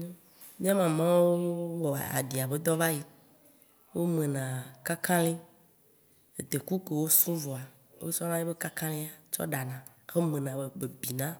Mì mamawo wɔ aɖia be dɔ va yi, womena kakalĩ, deku kewo suŋ voa. wo tsɔ na ye be kakalĩa tsɔ ɖa na tsɔ me na, be bina.